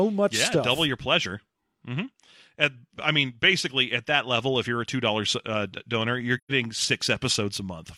much yeah, stuff. double your pleasure. Mm-hmm. At, I mean, basically, at that level, if you're a two dollars uh, donor, you're getting six episodes a month.